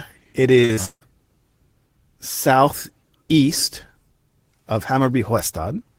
it uh-huh. southeast of Hammarby Sjöstad.